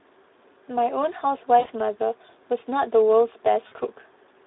my own housewife mother was not the world's best cook